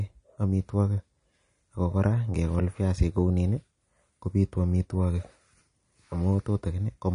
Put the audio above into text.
amitwokik ak ko kora eng kol viasik kouniin kobitu amitwokik amuu tutikin